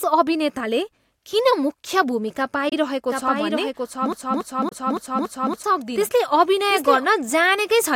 अभिनेताले किन मुख्य भूमिका पाइरहेको छ भन्ने म त्यसले अभिनय गर्न जानेकै